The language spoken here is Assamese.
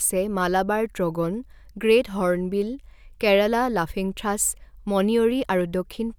আছে Malabar trogon, great hornbill, Kerala laughingthrush, মণিয়ৰি আৰু দক্ষিণ